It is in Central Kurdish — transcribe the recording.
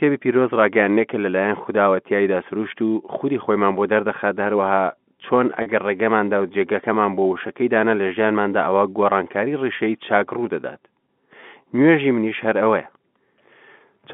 کتێبی پیرۆز ڕاگەانێکە لەلایەن خداوەتیایدا سروشت و خودی خۆیمان بۆ دەردەخات هەروەها چۆن ئەگەر ڕێگەماندا و جێگەکەمان بۆ وشەکەی دانا لە ژیانماندا ئەوە گۆڕانکاری ڕیشەی چاکڕوو دەدات نوێژی منیش هەر ئەوەیە